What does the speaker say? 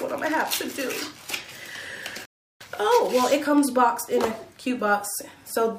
what I'm gonna have to do. Oh, well it comes boxed in a cute box. So